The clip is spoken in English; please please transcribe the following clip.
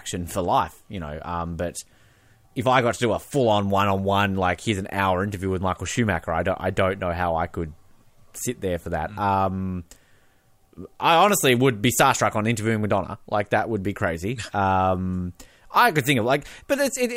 action for life, you know. Um, but if I got to do a full on one on one, like here's an hour interview with Michael Schumacher, I don't, I don't know how I could sit there for that. Mm. Um, I honestly would be starstruck on interviewing Madonna. Like that would be crazy. Um, I could think of like, but it's it,